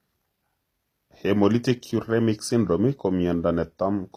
Hemolytic uremic syndrome ko myondo netam